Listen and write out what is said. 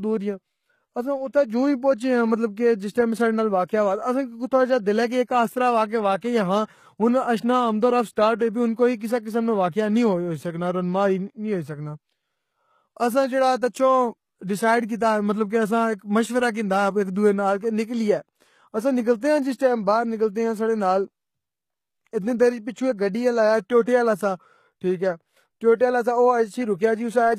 دور دیاں اساں اُتے جوں ہی پہنچیاں مطلب کے جس ٹیم ساڈے نال واقع ھویا اساں کویْ تھوڑا جیا دلا کے اک آسرا ہویا کہ واقع ہاں ہُن اچھنا آمد و رفت اسٹارٹ ہوئی پیٔ ہُن کویٔ کِسے ِقسم نا واقع نیٔ ہوئ سکنا رونما نیٔ ہوئ سکنا اساں جیڑا تے چوں ڈیسائڈ ِکتّا مطلب کہ اساں مشورہ کِندا ہیس دوۓ نال کہ نکلۓ اساں نکلتے آں جس ٹیم بار نکلتے آں ساڈے نال اتنی دیر اِچ پچھو ہیک گڈی آلا آیا ٹوٹے آلا سا ٹھیک ہے ٹوٹے آلا سا او اچھی ُرکیا جی اس آخیا